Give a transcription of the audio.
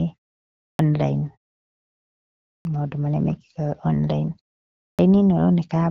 online, maũndũ marĩa mekĩkaga online. Raini ĩno ĩroneka